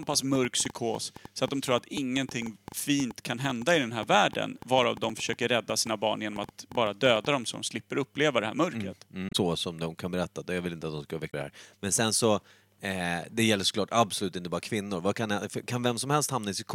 pass mörk psykos så att de tror att ingenting fint kan hända i den här världen, varav de försöker rädda sina barn genom att bara döda dem så de slipper uppleva det här mörkret. Mm, mm. så som de kan berätta, jag vill inte att de ska växa i det här. Men sen så, eh, det gäller såklart absolut inte bara kvinnor. Vad kan, kan vem som helst hamna i